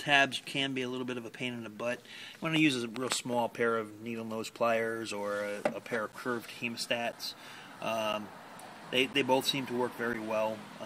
tabs can be a little bit of a pain in the butt. What I use a real small pair of needle nose pliers or a, a pair of curved hemostats. Um, they, they both seem to work very well.